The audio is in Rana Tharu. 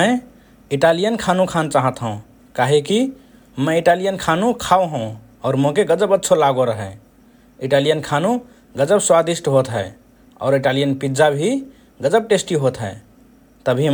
इटालियन खानु खान चाहत हओं । काहेकि मए इटालियन खानु खाओ हओं और मोके गजब अछ्छो लागो रहए । इटालियन खानु गजब स्वादिष्ट होत हए और इटालियन पिज्जा भि गजब टेस्टि होत हए । तभि